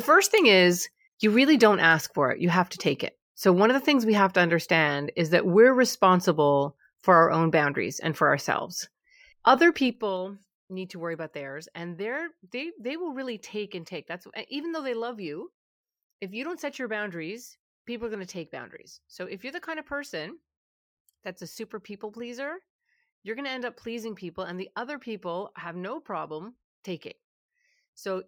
first thing is you really don't ask for it, you have to take it. So one of the things we have to understand is that we're responsible for our own boundaries and for ourselves. Other people need to worry about theirs and they're they they will really take and take. That's even though they love you, if you don't set your boundaries, people are going to take boundaries. So if you're the kind of person that's a super people pleaser, you're going to end up pleasing people and the other people have no problem taking. So